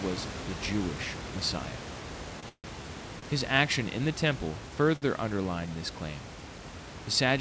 was the Jewish Messiah. His action in the temple further underlined this claim. The